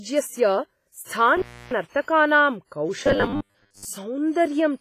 स्थानीयनर्तकानां कौशलं सौन्दर्यं